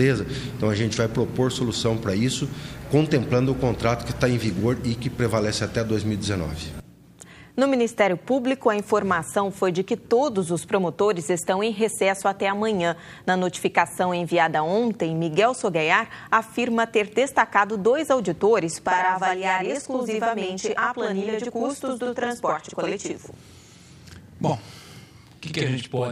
empresa, então a gente vai propor solução para isso, contemplando o contrato que está em vigor e que prevalece até 2019. No Ministério Público, a informação foi de que todos os promotores estão em recesso até amanhã. Na notificação enviada ontem, Miguel Sogueiar afirma ter destacado dois auditores para avaliar exclusivamente a planilha de custos do transporte coletivo. Bom, o que, que a gente